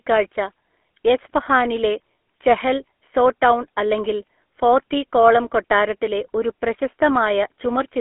കൂടിക്കാഴ്ച എസ്ഫഹാനിലെ Chehel Sotoun അല്ലെങ്കിൽ ഫോർട്ടി കോളം കൊട്ടാരത്തിലെ ഒരു പ്രശസ്തമായ ചുമർചിത്രത്തിൽ